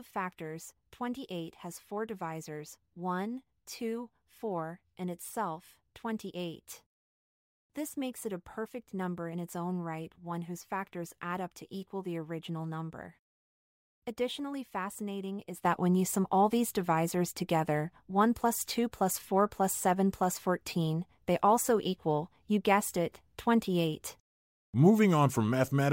factors, 28 has four divisors 1, 2, 4, and itself, 28. This makes it a perfect number in its own right, one whose factors add up to equal the original number. Additionally, fascinating is that when you sum all these divisors together 1 plus 2 plus 4 plus 7 plus 14, they also equal, you guessed it, 28. Moving on from mathematically